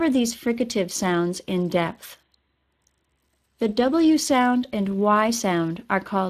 these fricative sounds in depth. The W sound and Y sound are called